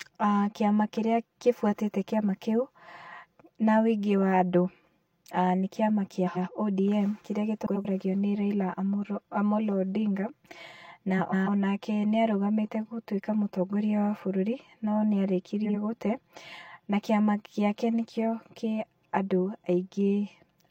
kĩama kĩrĩa kĩbwatĩte kĩama kĩu na wĩingĩ wa andũ, nĩ kĩama kĩa ODM kĩrĩa gĩtongoragio nĩ Raila Amollo Odinga, na onake nĩ arũgamĩte gũtuĩka mũtongoria wa bũrũri, no nĩ arĩkĩrie gũte, na kĩama gĩake nĩkĩo kĩ andũ aingĩ